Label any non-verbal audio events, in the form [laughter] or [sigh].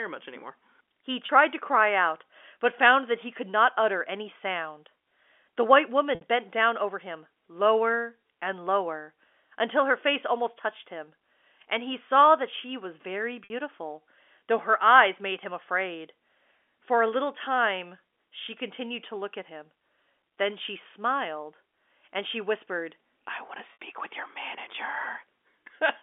hear much anymore. He tried to cry out, but found that he could not utter any sound. The white woman bent down over him, lower and lower, until her face almost touched him, and he saw that she was very beautiful, though her eyes made him afraid. For a little time, she continued to look at him. Then she smiled, and she whispered, I want to speak with your manager. [laughs]